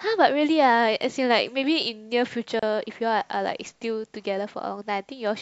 !huh! but really ah as in like maybe in near future if you all are like still together for long then I think you all should